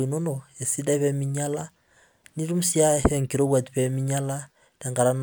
inonok esidai peminyala nitum si aar enkirowuaj peminyala